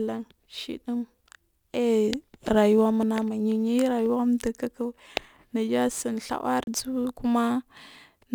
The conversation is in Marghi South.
lan shidin airayuwa munagu mai me yeyi rayuwan dulkik najasin arzu kuma